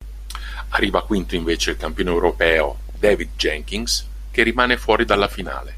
Arriva quinto invece il campione europeo, David Jenkins, che rimane fuori dalla finale.